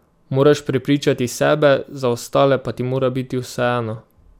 Moraš prepričati sebe, za ostale pa ti mora biti vseeno.